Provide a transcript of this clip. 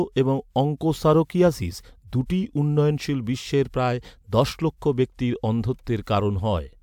এবং অঙ্কোসারকিয়াসিস, দুটিই উন্নয়নশীল বিশ্বের প্রায় দশ লক্ষ ব্যক্তির অন্ধত্বের কারণ হয়।